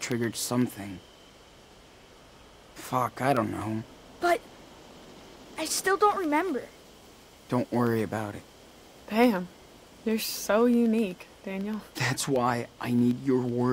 triggered something. Fuck, I don't know. But I still don't remember. Don't worry about it. Damn. You're so unique, Daniel. That's why I need your word